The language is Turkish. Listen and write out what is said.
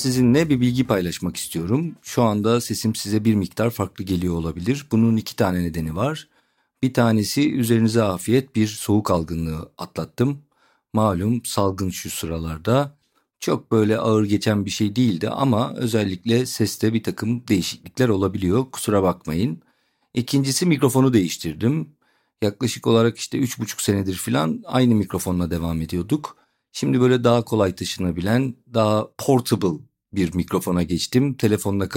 sizinle bir bilgi paylaşmak istiyorum. Şu anda sesim size bir miktar farklı geliyor olabilir. Bunun iki tane nedeni var. Bir tanesi üzerinize afiyet bir soğuk algınlığı atlattım. Malum salgın şu sıralarda. Çok böyle ağır geçen bir şey değildi ama özellikle seste bir takım değişiklikler olabiliyor. Kusura bakmayın. İkincisi mikrofonu değiştirdim yaklaşık olarak işte 3,5 senedir falan aynı mikrofonla devam ediyorduk. Şimdi böyle daha kolay taşınabilen, daha portable bir mikrofona geçtim. Telefonla